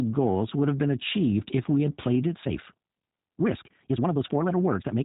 goals would have been achieved if we had played it safe. Risk is one of those four letter words that makes